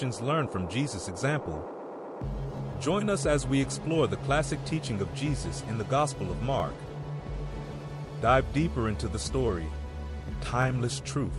learn from Jesus' example? Join us as we explore the classic teaching of Jesus in the Gospel of Mark. Dive deeper into the story. Timeless truth.